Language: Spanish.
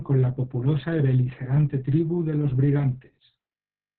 con la populosa y beligerante tribu de los Brigantes.